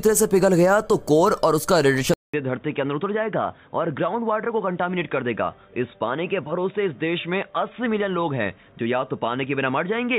तरह से पिघल गया तो कोर और उसका रेडिएशन सीधे धरती के अंदर उतर जाएगा और ग्राउंड वाटर को कंटामिनेट कर देगा इस पानी के भरोसे इस देश में अस्सी मिलियन लोग हैं जो या तो पानी के बिना मर जाएंगे